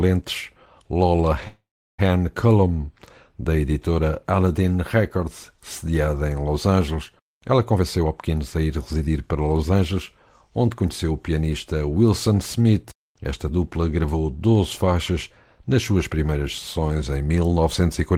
talentos Lola Han Cullum, da editora Aladdin Records, sediada em Los Angeles. Ela convenceu Hopkins a ir residir para Los Angeles, onde conheceu o pianista Wilson Smith. Esta dupla gravou 12 faixas nas suas primeiras sessões em 1946.